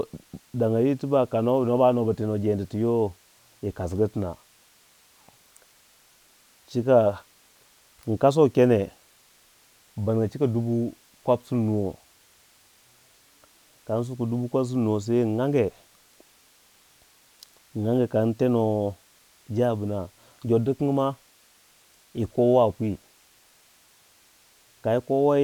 danga yiri tibak ka nwo ba anda nuwa ba tenuwe jeendi ti yo yi kasgu tina yi kasuwa kene ba ningya chika inkaso kene baninga cika dubu kwab sur nuwo kan suki kan suki dubu kwab surnuwo sai in ange kon tenuwei jaa bina jor du kingi ma yi kowe a pwi ka yi kowei